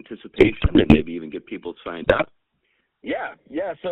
anticipation and maybe even get people signed up. Yeah, yeah. So